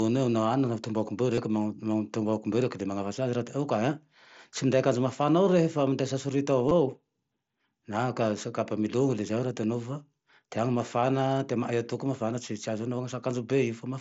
ambony eo na agne ampitoboako mbeo reky mam- mampitoboako mbeo reky da manafatsy aze aho: ho kahy tsy minday akanjo mafana ao rehe fa mindesa sorita ao avao, na ankanjo sy kapa milogy de zay raha ty anova, de agne mafana, ty amy ay atoy koa mafana ts-tsy azo anaova akanjo mafana be io fa